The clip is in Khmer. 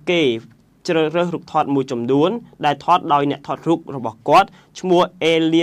គេជ្រើសរើសរូបថតមួយចំនួនដែលថតដោយអ្នកថតរូបរបស់គាត់ឈ្មោះ Alien